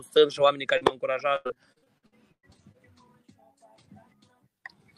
susțin și oamenii care mă încurajează.